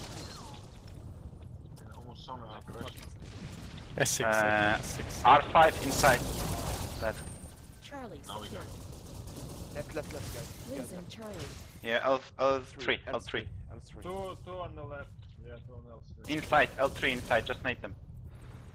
It almost sounded like a Russian. S6, uh, S6. Uh, R5 inside. Left. Charlie. Now we go. Left, left, left, guys. Listen, Charlie. Yeah, L, L3, L3. L3. L3. Two, two on the left. Inside, L3 inside, just nade them.